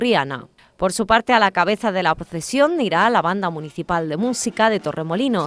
Churriana. Por su parte, a la cabeza de la procesión irá la Banda Municipal de Música de Torremolinos.